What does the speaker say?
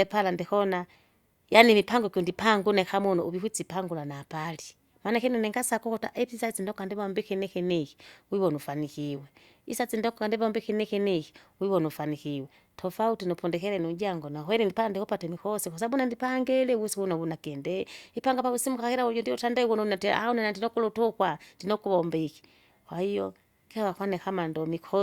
pala ndikona, yaani imipango kundipanga une kama une kama une uvikwisi ipangula napali, maana ikyene ningasaka ukuta eti saizi nukwa ndivomba ikinikiniki, wiwona ufanikiwe, isaisi ndukwa ndivomba ikinikiniki, wiwona ufanikiwe, tofauti nupundekele nujangu, nakweli ndipa ndikupata imikosi kwasabu une ndipangili wese kuno wunakinde, ipanga pawusimuka ila uju ndiutandege une atia aaha! une nandile ukula utukwa, ndinokuvomba iki, kwahiyo kiwa kwane kama ndomikosi